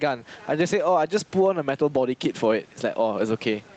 gun I just say oh I just put on a metal body kit for it it's like oh it's okay